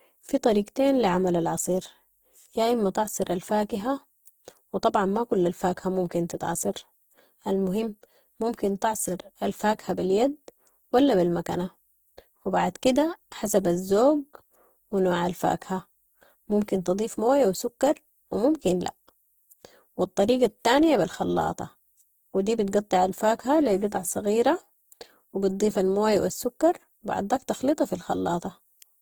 في طريقتين لعمل العصير، يا اما تعصر الفاكهه و طبعا ما كل الفواكه ممكن تتعصر، المهم ممكن تعصر الفاكهة باليد ولا بالمكنة و بعد كده حسب الذوق و نوع الفاكهه، ممكن تضيف موية و سكر و ممكن لا و الطريقه التانية بالخلاطة و دي بتقطع الفاكهه لي قطع صغيرة و بتضيف الموية و السكر و بعداك تخلطها في الخلاطة.